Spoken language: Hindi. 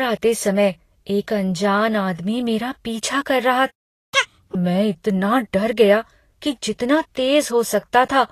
आते समय एक अनजान आदमी मेरा पीछा कर रहा था। मैं इतना डर गया कि जितना तेज हो सकता था